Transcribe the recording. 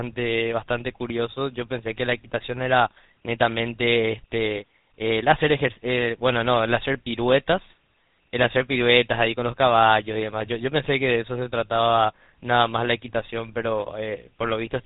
bastante, bastante curioso. Yo pensé que la equitación era netamente este, el hacer ejer- eh, bueno, no, el hacer piruetas, el hacer piruetas ahí con los caballos y demás. Yo, yo pensé que de eso se trataba nada más la equitación, pero eh, por lo visto